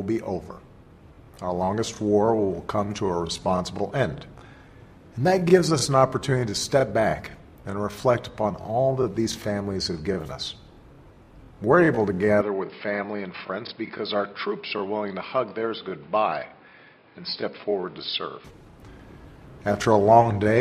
be over. Our longest war will come to a responsible end. And that gives us an opportunity to step back and reflect upon all that these families have given us. We're able to gather with family and friends because our troops are willing to hug theirs goodbye and step forward to serve. After a long day,